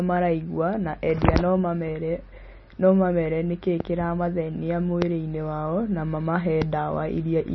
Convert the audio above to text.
maraigwa na endia no mamere, no mamere nĩkĩ kĩramathĩnia mwĩrĩ-inĩ wao, na mamahe ndawa iria